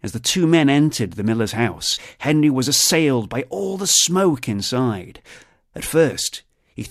As the two men entered the miller's house, Henry was assailed by all the smoke inside, at first, he